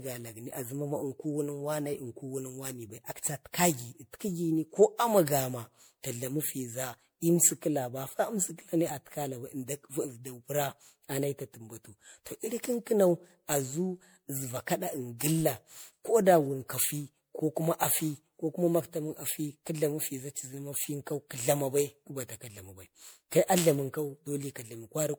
galak. aʒu mama ənku wunək wanai, nənku wunuk wani bai, akchi atkahi. ʒtkigini ko ama gama ta jlami fiʒa i əmsəkəla, bafa əmsəkəla ne atkala bai, əmdau əfda pəra a nayi da təmbətu, to iri kənkəno aʒu əʒva ada əngəlla koda wun kafi ko kuma afiko maktamənk afi kajlamu fiʒa achi ʒənə mama fin kau kəjlama bai. to ajlamən kau to dole ka jlami, kwari